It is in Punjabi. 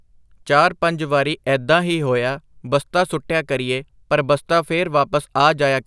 ਚਾਰ ਪੰਜ ਵਾਰੀ ਐਦਾ ਹੀ ਹੋਇਆ ਬਸਤਾ ਸੁੱਟਿਆ ਕਰੀਏ ਪਰ ਬਸਤਾ ਫਿਰ ਵਾਪਿਸ ਆ ਜਾਇਆ